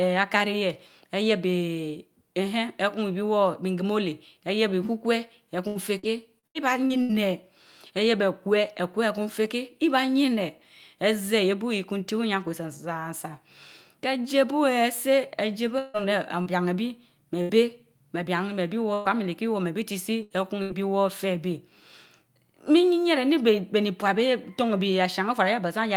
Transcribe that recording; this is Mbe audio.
eeeh akariye, ayeb ikukwe ekun feh keh, ibaa yineh ayeb ekwe, ekwe ekun feh keh ibaa yineh ezi oyeh bu ibaa ti weh nyankwe san san san keh jie bu etseh, ejie bu ruun eneh abian ebi meh beh, meh bianimeh ebi woor, ifamili ikiwoor meh bi ti si. Ekun ibi woor feh ébèh min yin yiereh neh beh ni puad béh toorn bi eshan fuara ye abasan jaa